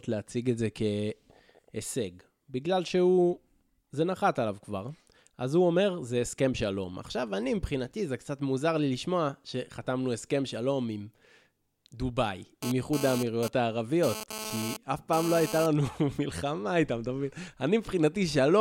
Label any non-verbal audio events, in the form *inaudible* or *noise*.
להציג את זה כהישג, בגלל שהוא, זה נחת עליו כבר, אז הוא אומר, זה הסכם שלום. עכשיו, אני, מבחינתי, זה קצת מוזר לי לשמוע שחתמנו הסכם שלום עם... דובאי, עם איחוד האמירויות הערביות, כי אף פעם לא הייתה לנו *laughs* מלחמה איתם, אתה מבין? אני מבחינתי, שלום